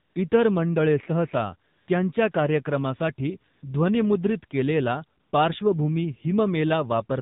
इतर मंडळे सहसा त्यांच्या कार्यक्रमासाठी ध्वनिमुद्रित केलेला पार्श्वभूमी हिममेला वापरतात.